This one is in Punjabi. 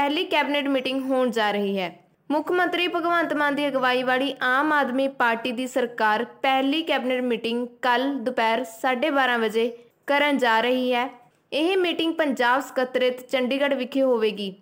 ਪਹਿਲੀ ਕੈਬਨਿਟ ਮੀਟਿੰਗ ਹੋਣ ਜਾ ਰਹੀ ਹੈ ਮੁੱਖ ਮੰਤਰੀ ਭਗਵੰਤ ਮਾਨ ਦੀ ਅਗਵਾਈ ਵਾਲੀ ਆਮ ਆਦਮੀ ਪਾਰਟੀ ਦੀ ਸਰਕਾਰ ਪਹਿਲੀ ਕੈਬਨਿਟ ਮੀਟਿੰਗ ਕੱਲ ਦੁਪਹਿਰ 12:30 ਵਜੇ ਕਰਨ ਜਾ ਰਹੀ ਹੈ ਇਹ ਮੀਟਿੰਗ ਪੰਜਾਬ ਸਕੱਤਰੇਤ ਚੰਡੀਗੜ੍ਹ ਵਿਖੇ ਹੋਵੇਗੀ